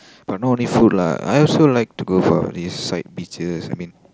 but not only food lah I also like to go for this side beaches I mean